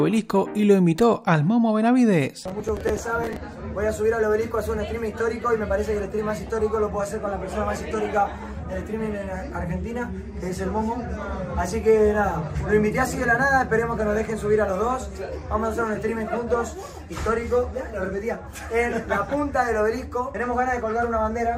obelisco y lo invitó al Momo Benavides. Como muchos de ustedes saben, voy a subir al obelisco a hacer un streaming histórico y me parece que el stream más histórico lo puedo hacer con la persona más histórica del streaming en Argentina, que es el Momo. Así que nada, lo invité así de la nada, esperemos que nos dejen subir a los dos. Vamos a hacer un streaming juntos, histórico, lo repetía, en la punta del obelisco. Tenemos ganas de colgar una bandera